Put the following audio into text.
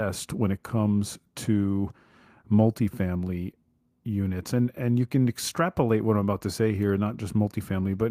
invest when it comes to multifamily units? And and you can extrapolate what I'm about to say here, not just multifamily, but